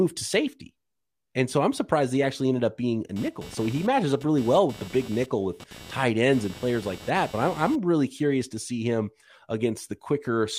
move to safety. And so I'm surprised he actually ended up being a nickel. So he matches up really well with the big nickel with tight ends and players like that. But I'm, I'm really curious to see him against the quicker,